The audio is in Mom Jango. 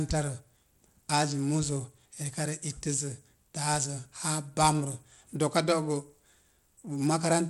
makarantarə aji muzə, rekarə ittəzə, taazə, haa bamrə. Do̱ka do̱gə m. makaranrataa